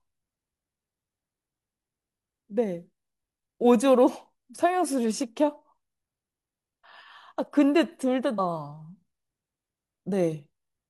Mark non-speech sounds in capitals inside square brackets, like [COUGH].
네. 5조로 [LAUGHS] 성형수술 시켜? 아, 근데 둘 다 똑똑하다. 네.